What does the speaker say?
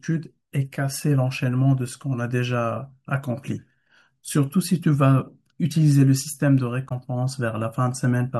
habitude et casser l'enchaînement de ce qu'on a déjà accompli. Surtout si tu vas utiliser le système de récompense vers la fin de semaine, par